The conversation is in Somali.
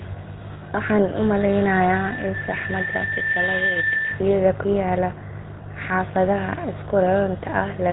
Waxaan u malaynayaa in saxmada fasallada ee dugsiyada ku yaal xaafadaha isku raranta ah